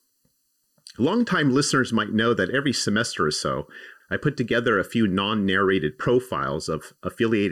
Longtime listeners might know that every semester or so, I put together a few non narrated profiles of affiliated